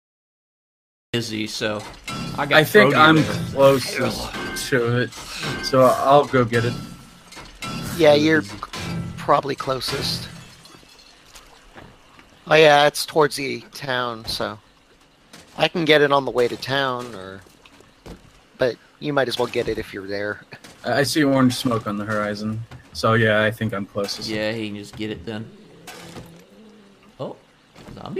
busy, so I got. I think I'm closest to it, so I'll go get it. Yeah, you're probably closest. Oh yeah, it's towards the town, so I can get it on the way to town, or but you might as well get it if you're there. I see orange smoke on the horizon, so yeah, I think I'm closest. Yeah, he can just get it then. Oh, zombie,